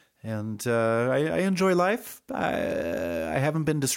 and uh, I, I, enjoy life. I, I, haven't been